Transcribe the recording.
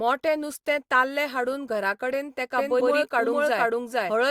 मोटे नुस्तें ताल्ले हाडून घरा कडेन तेका बरी उमळ काडूंक जाय हळद